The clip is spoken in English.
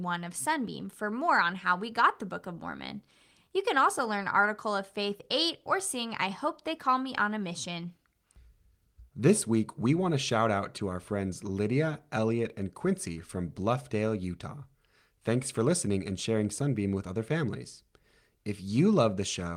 1 of Sunbeam for more on how we got the Book of Mormon. You can also learn Article of Faith 8 or sing I Hope They Call Me on a Mission. This week, we want to shout out to our friends Lydia, Elliot, and Quincy from Bluffdale, Utah. Thanks for listening and sharing Sunbeam with other families. If you love the show,